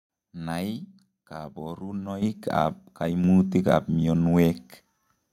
Nai kaborunoik ab kaimutik ab mionwek